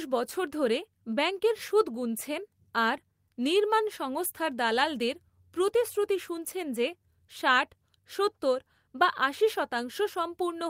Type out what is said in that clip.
বছর ধরে ব্যাঙ্কের সুদ গুণছেন আর নির্মাণ সংস্থার দালালদের প্রতিশ্রুতি শুনছেন যে, ষাট, সত্তর বা আশি শতাংশ সম্পূর্ণ